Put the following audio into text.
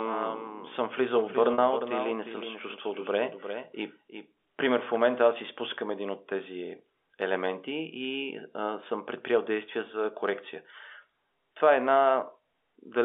ам, съм влизал в бърнаут или не съм се чувствал добре. И, пример, в момента аз изпускам един от тези елементи и а, съм предприял действия за корекция. Това е една далеко